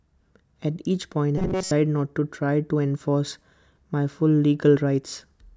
at each point I decided not to try to enforce my full legal rights